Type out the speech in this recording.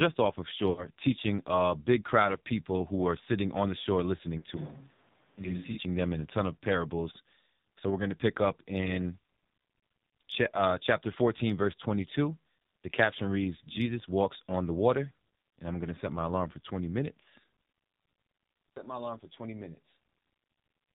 just off of shore, teaching a big crowd of people who were sitting on the shore listening to him. And he was teaching them in a ton of parables. So we're going to pick up in ch- uh, chapter 14, verse 22. The caption reads, Jesus walks on the water. And I'm going to set my alarm for 20 minutes. Set my alarm for 20 minutes.